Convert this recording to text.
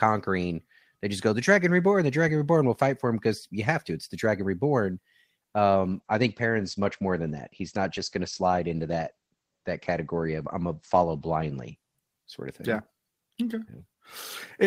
conquering, they just go, the Dragon Reborn, the Dragon Reborn will fight for him because you have to. It's the Dragon Reborn. Um, I think Perrin's much more than that. He's not just going to slide into that that category of I'm a follow blindly sort of thing. Yeah. Okay.